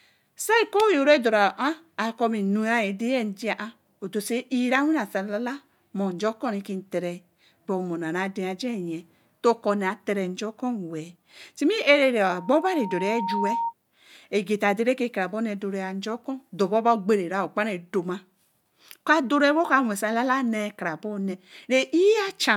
se kóó yo re dora ari koo nu ra dai, odoso e ra woso alala koor mor nja kóór re tere so mor na-raden ajen yen to koone tere nja kóór weh tima ã re ni or agba obari dore ju weh ageta re doboni dore ye nja kóór dobo gbere re o kparan doma weh kara wenso alala ne, kara boneh re ee yã